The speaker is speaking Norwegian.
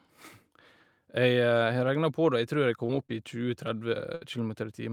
Jeg har regna på det, og jeg trur jeg kom opp i tjue tredve kilometer i